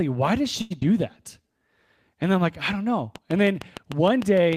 why does she do that? And I'm like, I don't know. And then one day